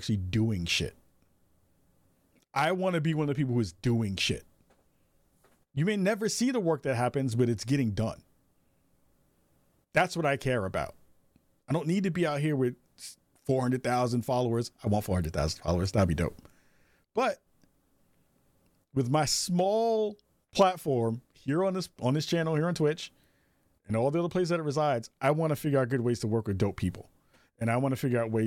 actually doing shit. I want to be one of the people who is doing shit. You may never see the work that happens, but it's getting done. That's what I care about. I don't need to be out here with 400,000 followers. I want 400,000 followers. That'd be dope. But with my small platform here on this on this channel here on Twitch and all the other places that it resides, I want to figure out good ways to work with dope people. And I want to figure out ways